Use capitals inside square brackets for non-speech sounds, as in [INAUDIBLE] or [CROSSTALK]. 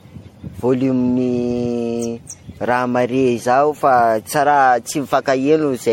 [HESITATION] volumen'ny [HESITATION] raha mare zao fa tsa raha- tsy mifankaheno zay